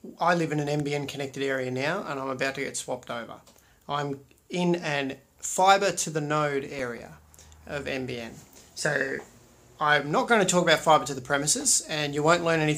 I live in an MBN connected area now and I'm about to get swapped over. I'm in an fiber to the node area of MBN. So I'm not going to talk about fiber to the premises and you won't learn anything